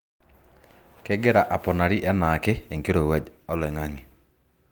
kegira aponari enaake enkirowuaj oloing'ang'e